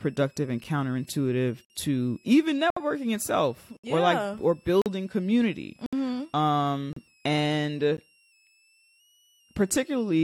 counterproductive and counterintuitive to even networking itself yeah. or like or building community mm-hmm. um and particularly